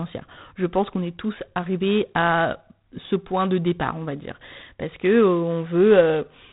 financière. Je pense qu'on est tous arrivés à ce point de départ, on va dire. Parce que euh, on veut, euh,